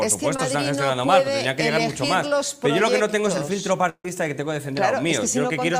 por supuesto, están gestionando mal, pero tenía que llegar mucho más. Pero yo lo que no tengo es el filtro partidista que tengo que defender a los míos. yo lo que quiero es